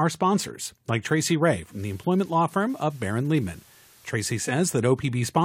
our sponsors, like Tracy Ray from the employment law firm of Barran Liebman. Tracy says that OPB